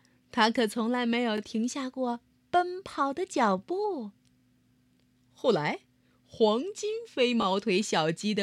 他可从来没有停下过奔跑的脚步。后来，黄金飞毛腿小鸡的